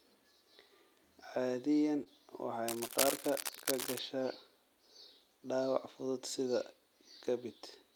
Caadiyan waxay maqaarka ka gashaa dhaawac fudud sida kabid.